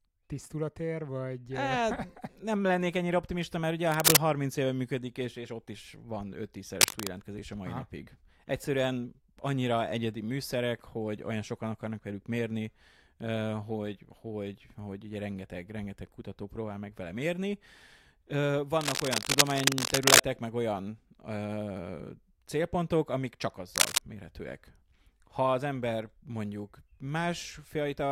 tisztulatér, vagy... E, nem lennék ennyire optimista, mert ugye a Hubble 30 éve működik, és, és ott is van 5-10-szeres túljelentkezés a mai Aha. napig. Egyszerűen annyira egyedi műszerek, hogy olyan sokan akarnak velük mérni, hogy, hogy, hogy ugye rengeteg, rengeteg kutató próbál meg vele mérni. Vannak olyan tudományterületek, meg olyan célpontok, amik csak azzal mérhetőek. Ha az ember mondjuk más fajta